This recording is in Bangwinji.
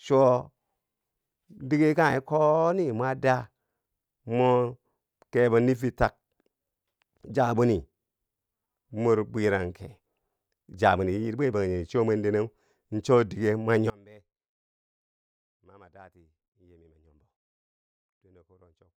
chwo dige kanghe ko- oni mo daa mo kebo niifir tak jabwini mor bwirang ke dabwinii yiiri bwe bangjinghe cho mwendeneu cho dige mwa nyombe, ma. ma dati in yii mi ma nyombo dweneko wuro chor